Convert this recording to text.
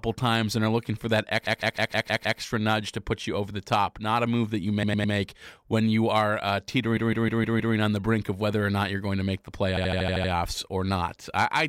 times and are looking for that extra nudge to put you over the top. Not a move that you make when you are uh, teetering on the brink of whether or not you're going to make the playoffs or not. I, I